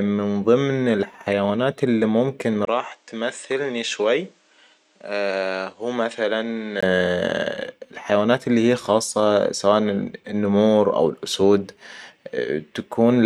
من ضمن الحيوانات اللي ممكن راح تمثلني شوي هو مثلاً الحيوانات اللي هي خاصة سواءاً النمور او الأسود تكون